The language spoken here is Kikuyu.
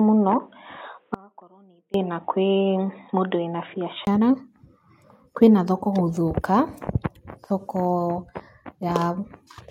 mũno thĩna kwĩ mũndũ wĩna biacara. Kwĩna thoko gũthũka, thoko ya